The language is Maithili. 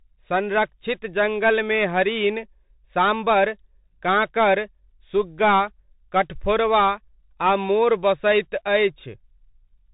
संरक्षित जङ्गलमे हरिण, साम्बर, काङ्कर, सुग्गा, कठफोड़वा, आ मोर बसैत अछि।